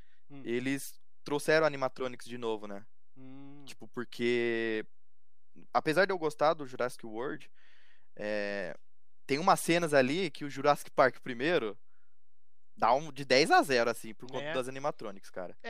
hum. eles trouxeram animatronics de novo, né? Hum. Tipo, porque apesar de eu gostar do Jurassic World, é, tem umas cenas ali que o Jurassic Park primeiro dá um de 10 a 0, assim, por conta é. das animatronics, cara. É,